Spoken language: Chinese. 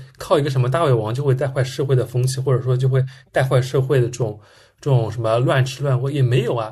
靠一个什么大胃王就会带坏社会的风气，或者说就会带坏社会的这种这种什么乱吃乱喝也没有啊。